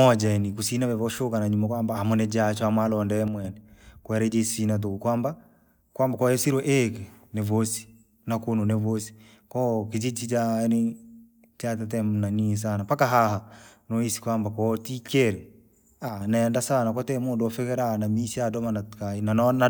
yanii kusina reshuka nanyuna kwamba munijahwe alonde imwanee. kwenli jisinao tuku kwamba, kwamba kwaisiro iigi novosi, nakuno navosi, koo kijiji yanii, chatitee nani sana mpaka hahaa, noisi kwamba kotekiree, nendaa sana kuti muda ufikire namsiya nadoma na kayii nano